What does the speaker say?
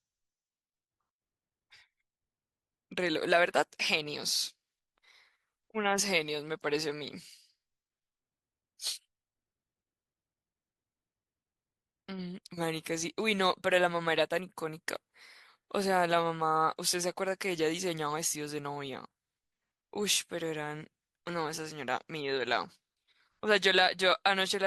Re lo- La verdad, genios. Unas genios, me parece a mí. Mm, marica, sí. Uy, no, pero la mamá era tan icónica. O sea, la mamá, ¿usted se acuerda que ella diseñaba vestidos de novia? Uy, pero eran. No, esa señora, mi ídola. O sea, yo la, yo anoche la